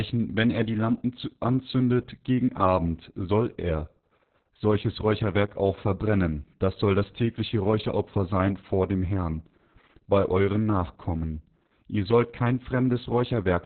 wenn er die Lampen anzündet gegen Abend, soll er solches Räucherwerk auch verbrennen, das soll das tägliche Räucheropfer sein vor dem Herrn, bei euren Nachkommen. Ihr sollt kein fremdes Räucherwerk